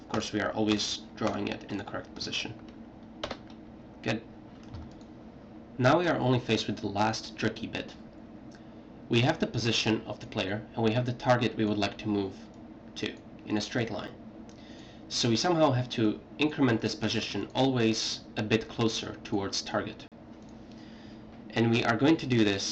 of course we are always drawing it in the correct position. Good. Now we are only faced with the last tricky bit. We have the position of the player and we have the target we would like to move to in a straight line. So we somehow have to increment this position always a bit closer towards target. And we are going to do this